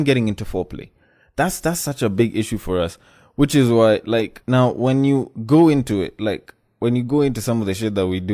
getting into foreplay. That's that's such a big issue for us which is why like now when you go into it like when you go into some of the shit that we do